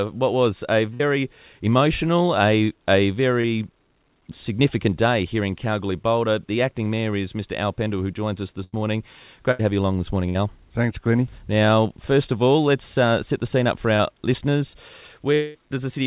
what was a very emotional, a, a very significant day here in Kalgoorlie Boulder. The acting mayor is Mr. Al Pendal, who joins us this morning. Great to have you along this morning, Al. Thanks, Glennie. Now, first of all, let's uh, set the scene up for our listeners. Where does the city